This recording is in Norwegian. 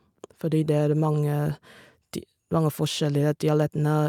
Fordi det er mange di mange forskjellige dialektene